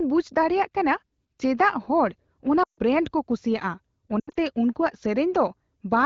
ᱵᱩᱡᱷ ᱫᱟᱲᱮᱭᱟᱜ ᱠᱟᱱᱟ ᱪᱮᱫᱟᱜ ᱦᱚᱲ ᱚᱱᱟ ᱵᱨᱮᱱᱰ ᱠᱚ ᱠᱩᱥᱤᱭᱟᱜᱼᱟ ᱾ ᱚᱱᱟᱛᱮ ᱩᱱᱠᱩᱣᱟᱜ ᱥᱮᱨᱮᱧ ᱫᱚ